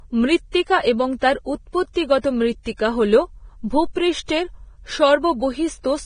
মৃত্তিকা এবং তার উৎপত্তিগত মৃত্তিকা হল ভূপৃষ্ঠের সর্ববহিঃস্থ